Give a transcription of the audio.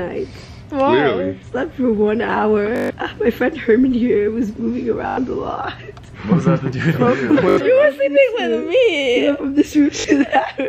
Why? Clearly. Slept for one hour. My friend Herman here was moving around a lot. What does that to do with you? you were sleeping with me. You from this room to that room.